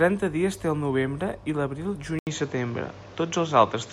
Trenta dies té el novembre, i l'abril, juny i setembre; tots els altres